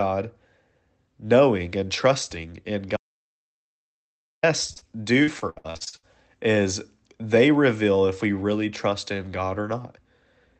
God knowing and trusting in God. tests do for us is they reveal if we really trust in God or not.